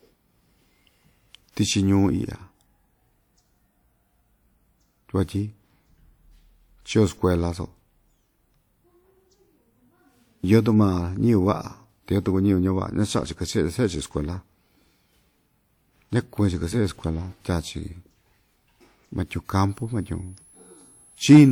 tichi ñuu i'ya vatyi chio skuela so iyo tuu ma ñɨvɨ va'a ta iyo tuku ñɨvɨ ñava'a ñacha'a‑chi kɨ'ɨ se'e‑chi skuela ñakuñi‑chi kɨ'ɨ se'e‑chi skuela tyaa‑chi ma tyiñu kampu ma tyiñu